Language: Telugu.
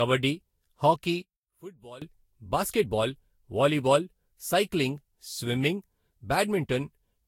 kabaddi, hockey, football, basketball, volleyball, cycling, swimming, badminton,